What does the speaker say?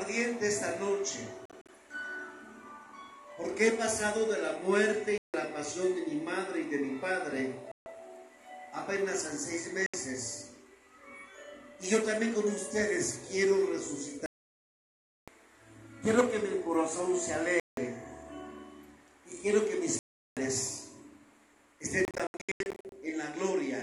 ardiente esta noche, porque he pasado de la muerte y la pasión de mi madre y de mi padre apenas en seis meses, y yo también con ustedes quiero resucitar. Quiero que mi corazón se alegre y quiero que mis padres estén también en la gloria